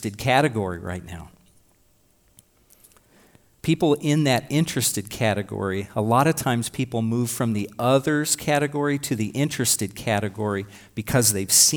category right now people in that interested category, a lot of times people move from the others category to the interested category because they've seen